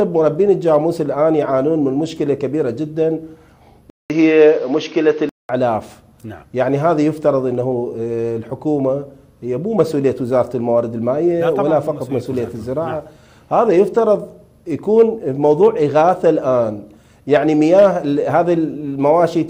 مربين الجاموس الان يعانون من مشكله كبيره جدا اللي هي مشكله الاعلاف نعم. يعني هذا يفترض انه آه، الحكومه هي مو مسؤوليه وزاره الموارد المائيه ولا فقط مسؤوليه, مسؤولية الزراعه نعم. هذا يفترض يكون موضوع اغاثه الان يعني مياه هذه المواشي